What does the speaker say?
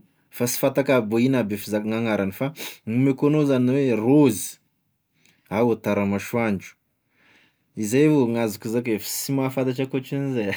fa sy fantako aby hoe ino aby fizak- gn'agnarany fa, gn'ameko anao zany ao e raozy, ao e taramasoandro, izay avao gn'azoko zakay, f'sy mahafantatra ankoatragn'zay ia.